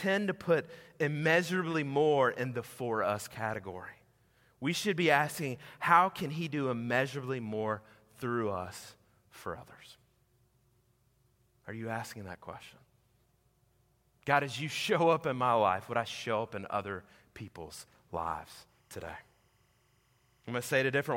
tend to put immeasurably more in the for us category. We should be asking, how can He do immeasurably more through us for others? Are you asking that question? God, as you show up in my life, would I show up in other people's lives today. I'm going to say it a different